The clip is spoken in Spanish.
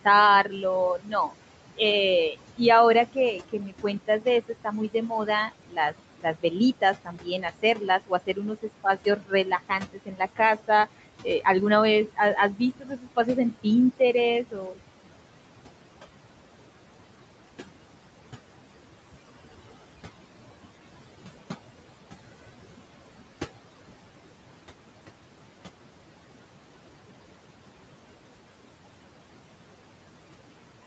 organizarlo, no. Eh, y ahora que, que me cuentas de eso, está muy de moda las, las velitas también, hacerlas o hacer unos espacios relajantes en la casa. Eh, ¿alguna vez ha- has visto esos espacios en Pinterest o...?